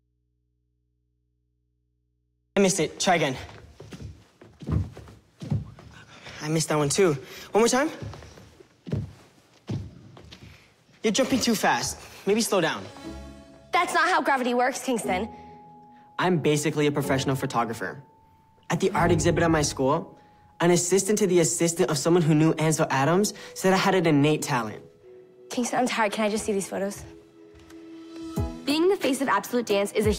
missed it. Try again. I missed that one too. One more time. You're jumping too fast. Maybe slow down. That's not how gravity works, Kingston. I'm basically a professional photographer. At the art exhibit at my school, an assistant to the assistant of someone who knew Ansel Adams, said I had an innate talent. Kingston, I'm tired. Can I just see these photos? Being the face of Absolute Dance is a